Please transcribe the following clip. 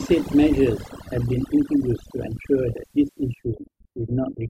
said measures have been introduced to ensure that this issue will not